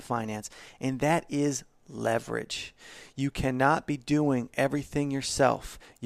finance, and that is leverage. You cannot be doing everything yourself.